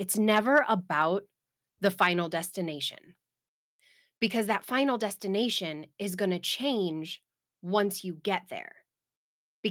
it's never about the final destination because that final destination is going to change once you get there.